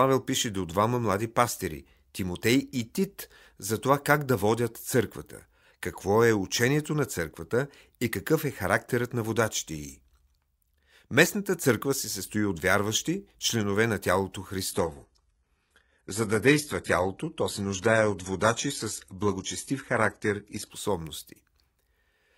Павел пише до двама млади пастири – Тимотей и Тит, за това как да водят църквата, какво е учението на църквата и какъв е характерът на водачите й. Местната църква се състои от вярващи, членове на тялото Христово. За да действа тялото, то се нуждае от водачи с благочестив характер и способности.